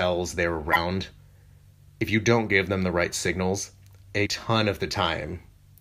cells they're around. If you don't give them the right signals, a ton of the time,